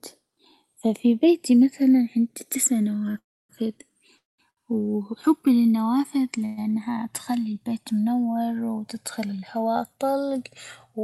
ففي بيتي مثلًا عندي تسع نوافذ، وحبي للنوافذ لأنها تخلي البيت منور وتدخل الهوى الطلج